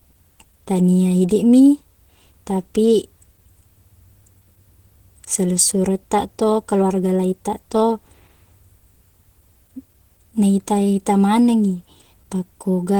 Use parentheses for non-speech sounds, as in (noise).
tania idiqmi, tapi (hesitation) silessurettaq to, keluarga laittaq to, (hesitation) naita-ita manengngi pekkoga